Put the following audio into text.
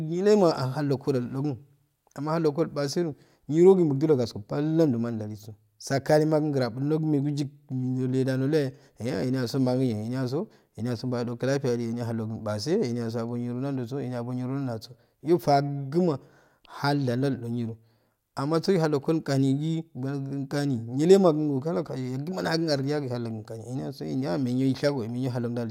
nillenme ahallonkodo illdoku amma hallongo ilpasedo niro hanguda gasi palma nando ndali so sakallema mgor manna buluno meguyo yuk ngikeda nolle yat ehhihe enyago mangonyyo eniyasi luga ado ki lafiya dige eniyaso hallogun ilpase eniyaso abo niro naldo so ehiyabo hallogun ilpase eniyaso abo niro naldo so enyabo niro naldo so yu fakuma halda ndal do niro amma soki hallongo gani gi magu ngani nikama gun ihuugani yaguka nda hakun ardiya gi hallogun gaiw enoyaso eni anmbbin eh ilghago emi nhallogun